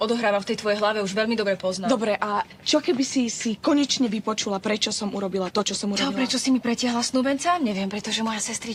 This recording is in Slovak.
odohráva v tej tvojej hlave, už veľmi dobre poznám. Dobre, a čo keby si si konečne vypočula, prečo som urobila to, čo som urobila? Čo, prečo si mi pretiahla snúbenca? Neviem, pretože moja